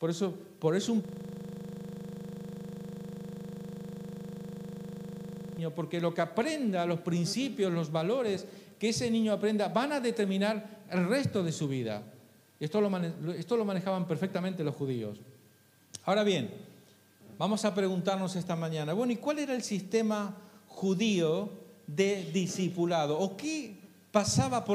Por eso, por eso un niño, porque lo que aprenda, los principios, los valores que ese niño aprenda van a determinar el resto de su vida. Esto lo, esto lo manejaban perfectamente los judíos. Ahora bien, vamos a preguntarnos esta mañana, bueno, ¿y cuál era el sistema judío de discipulado? ¿O qué pasaba por